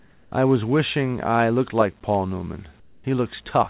I was wishing I looked like Paul Newman. He looks tough,